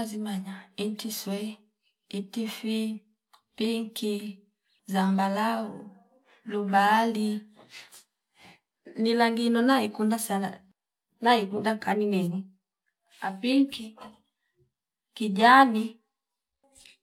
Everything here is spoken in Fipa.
zimanya intiswei, itifi, pinki, zambalau, blu bahali ni langi inona naikunda sana naikunda nkani nyeli apinki, kijani